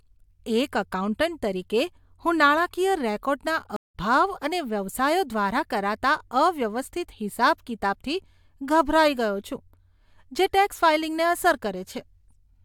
એક એકાઉન્ટન્ટ તરીકે, હું નાણાકીય રેકોર્ડના અભાવ અને વ્યવસાયો દ્વારા કરાતા અવ્યવસ્થિત હિસાબ કિતાબથી ગભરાઈ ગયો છું, જે ટેક્સ ફાઇલિંગને અસર કરે છે.